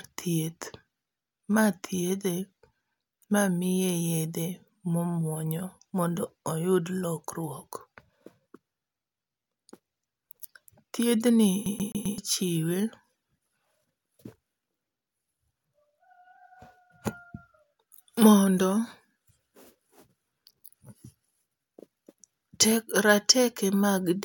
thieth ma thiedhe mamiye yedhe momuonyo mondo oyud lokruok. Thiedhni ichiwe mondo rateke mag